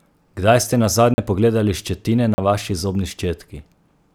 Kdaj ste nazadnje pogledali ščetine na vaši zobni ščetki?